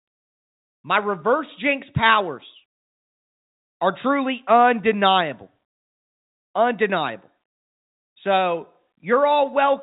my reverse jinx powers are truly undeniable. Undeniable. So you're all welcome